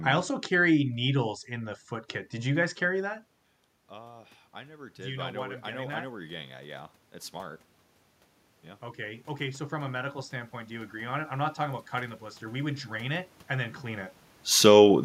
mean, I, also carry needles in the foot kit. Did you guys carry that? Uh, I never did. Do you know, I know, where, I know, I know where you're getting at. Yeah, it's smart. Yeah. Okay. Okay. So from a medical standpoint, do you agree on it? I'm not talking about cutting the blister. We would drain it and then clean it. So